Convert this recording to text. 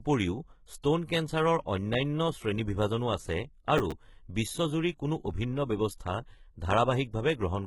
উপৰিও স্তন কেন্সাৰৰ অন্যান্য শ্ৰেণীবিভাজনো আছে আৰু বিশ্বজুৰি কোনো অভিন্ন ব্যৱস্থা ধাৰাবাহিকভাৱে গ্ৰহণ